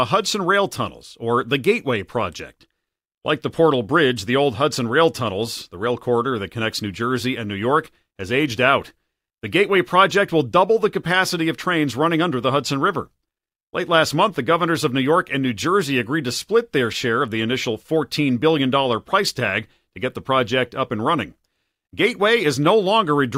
Hudson Rail Tunnels, or the Gateway Project. Like the Portal Bridge, the old Hudson rail tunnels, the rail corridor that connects New Jersey and New York, has aged out. The Gateway Project will double the capacity of trains running under the Hudson River. Late last month, the governors of New York and New Jersey agreed to split their share of the initial $14 billion price tag to get the project up and running. Gateway is no longer a